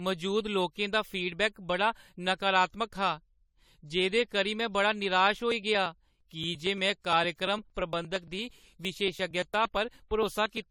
मजूद लोकें दा फीडबैक बड़ा नकारात्मक हा, जेह्दे करी में बड़ा निराश होई गेआ की जे में कार्यक्रम प्रबंधक दी विशेषज्ञता पर भरोसा कीता